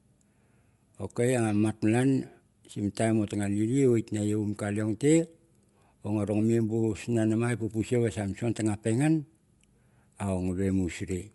ok a mat malang sim time lili wit yeou mi ka leon, te bus nga nama e pupu siu samson a etna vamusur